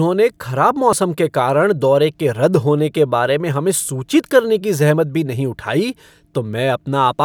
उन्होंने खराब मौसम के कारण दौरे के रद्द होने के बारे में हमें सूचित करने की ज़हमत भी नहीं उठाई तो मैं अपना आपा